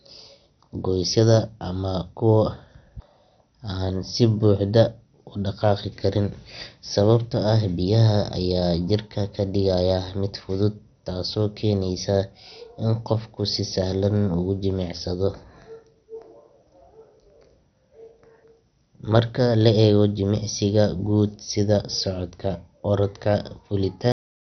goysyada ama kuwa aan si buuxda u dhaqaaqi karin sababtoo ah biyaha ayaa jirka ka dhigaya mid fudud taasoo keenaysa in qofku si sahlan ugu jimicsado marka la eego jimicsiga guud sida socodka, orodka, fuulitaanka